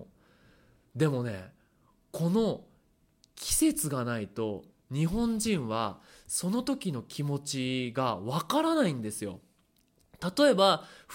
でもね、この季節がないと日本人はその時の気持ちがわからないんですよ。例えば